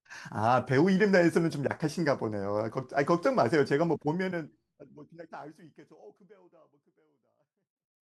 아, 배우 이름 나에서는 좀 약하신가 보네요. 아, 걱, 아니, 걱정 마세요. 제가 뭐 보면은 뭐 그냥 다 알 수 있겠죠. 어, 그 배우다. 뭐 그 배우다.